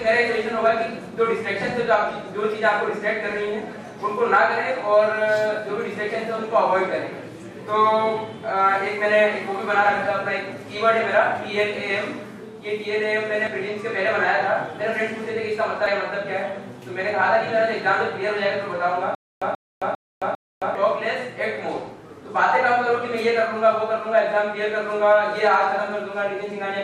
मेरा ये सोल्यूशन होगा कि जो डिस्ट्रैक्शन से जो आपकी जो चीज़ आपको डिस्ट्रैक्ट कर रही है उनको ना करें और जो भी डिस्ट्रेक्शन है तो उनको अवॉइड करें तो एक मैंने एक वो भी बना रखा था अपना एक कीवर्ड है मेरा टी एल ए एम ये टी एल ए एम मैंने प्रीलिम्स के पहले बनाया था मेरे फ्रेंड्स पूछे थे कि इसका मतलब है मतलब क्या है तो मैंने कहा था कि मेरा एग्जाम जब क्लियर हो जाएगा तो बताऊंगा टॉक लेस एक्ट मोर तो बातें काम करो कि मैं ये कर लूंगा वो कर लूंगा एग्जाम क्लियर कर लूंगा ये आज खत्म कर दूंगा टीचिंग सिंघानिया